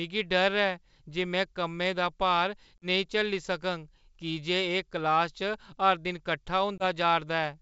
मिगी डर ऐ जे में कम्मै दा भार नेईं झल्ली सकङ की जे एह् क्लासा च हर दिन कट्ठा होंदा जा'रदा ऐ।